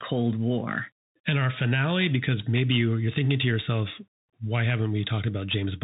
Cold War. And our finale, because maybe you, you're thinking to yourself, why haven't we talked about James